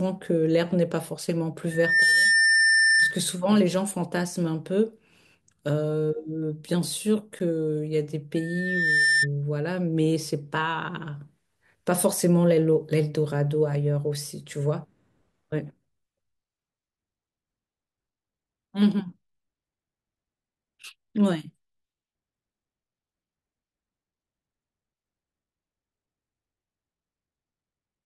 que l'herbe n'est pas forcément plus verte ailleurs, parce que souvent les gens fantasment un peu. Euh, bien sûr qu'il y a des pays où, voilà, mais c'est pas, pas forcément l'Elo- l'Eldorado ailleurs aussi, tu vois. Ouais. Mhm. Ouais.